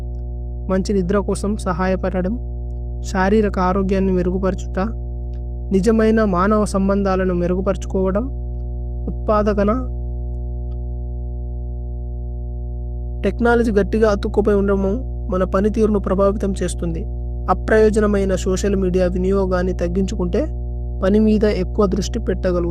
മന്ഛി നിദ്ര കോസമ് സഹയ പരദമ്, ശരിരിക ഹരോ ഗ്യനികി മേരുകുപരുഛുത। നിജമയേന മനവ സമ്ബന്ദ അലനു മേരുകുപരുഛുകോവദ। ഉപ്പദകന। തേഛ്നോലോജി ഗത്തിക അതുകോപയേന മോ, മന്പനിതിരുനു പ്രഭവിതമ് ഛേശ്ഥുന്ദി। അപ്പ്രയോജേനമയേന സോചിഅല് മേദിഅ വിനിയോഗ അനേ തഗിന്ഛുകുന്ദി പനിമിദ ഏക്വ ദുര്ശ്തി പേത്തഗലു